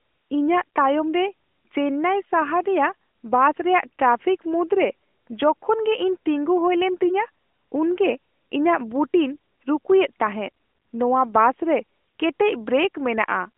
ᱤᱧᱟᱹᱜ ᱛᱟᱭᱚᱢᱨᱮ ᱪᱮᱱᱱᱟᱭ ᱥᱟᱦᱟᱨ ᱨᱮᱭᱟᱜ ᱵᱟᱥ ᱨᱮᱭᱟᱜ ᱴᱨᱟᱯᱷᱤᱠ ᱢᱩᱫᱽᱨᱮ ᱡᱚᱠᱷᱚᱱᱜᱮ ᱤᱧ ᱛᱤᱸᱜᱩ ᱦᱩᱭᱞᱮᱱ ᱛᱤᱧᱟᱹ ᱩᱱᱜᱮ ᱤᱧᱟᱹᱜ ᱵᱩᱴᱤᱧ ᱨᱩᱠᱩᱭᱮᱫ ᱛᱟᱦᱮᱸ ᱾ ᱱᱚᱶᱟ ᱵᱟᱥᱨᱮ ᱠᱮᱴᱮᱡ ᱵᱨᱮᱠ ᱢᱮᱱᱟᱜᱼᱟ ᱾